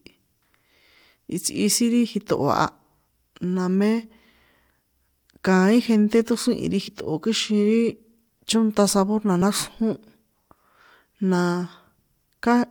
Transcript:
itsꞌi sin ri jiṭꞌo̱ a, namé, kaín gente tóxríhi̱n ri jiṭꞌo̱ kixin ri chónṭa sabor na náxrjón, na, kjá